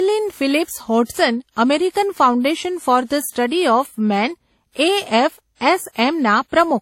Phillips Hodson American Foundation for the Study of Man AFSM ના પ્રમુખ